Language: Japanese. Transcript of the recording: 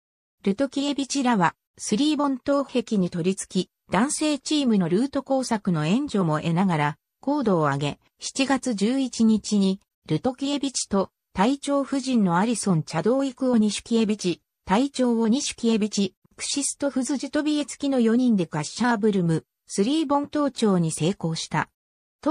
ルトキエビチらはスリーボン島壁に取り付き、男性チームのルート工作の援助も得ながら、高度を上げ、7月11日に、ルトキエビチと、隊長夫人のアリソン・チャドウイクをニシキエビチ、隊長をニシキエビチ、クシストフズジトビエツキの4人でガッシャーブルム、スリーボン島長に成功した。